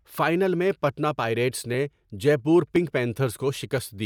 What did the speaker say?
Final میں Patna Pirates نے Jaipur Pink Panthers کو شکست دی۔